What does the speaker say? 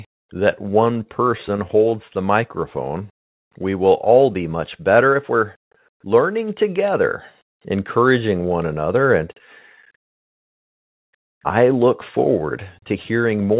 that one person holds the microphone. We will all be much better if we're learning together, encouraging one another. And I look forward to hearing more